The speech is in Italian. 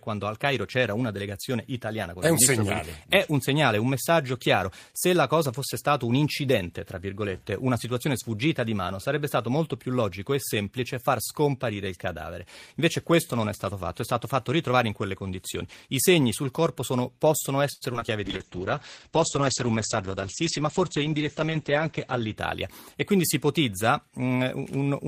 quando al Cairo c'era una delegazione italiana, con è, un segnale. è un segnale, un messaggio chiaro. Se la cosa fosse stato un incidente, tra virgolette, una situazione sfuggita di mano, sarebbe stato molto più logico e semplice far scomparire il cadavere. Invece questo non è stato fatto, è stato fatto ritrovare in quelle condizioni. I segni sul corpo sono, possono essere una chiave di lettura, possono essere un messaggio ad Al-Sisi, ma forse indirettamente anche all'Italia. E quindi si ipotizza um, un, uno